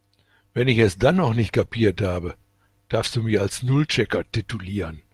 Wenn ich es dann noch nicht kapiert habe, darfst du mich als Nullchecker titulieren.